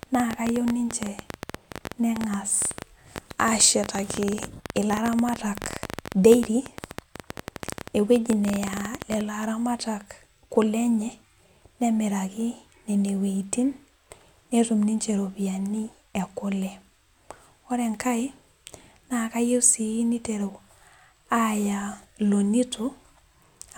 naa keyieu ninche nang'as ashetaki ilaramatak dairy eweji neya kulo aramatak kule enye nemiraki niche nene weitin netum niche iropiyiani enye, ore enkae naa kayieu sii niteru aya ilonitok ,